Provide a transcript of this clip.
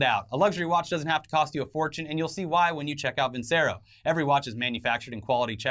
out. A luxury watch doesn't have to cost you a fortune, and you'll see why when you check out Vincero. Every watch is manufactured and quality checked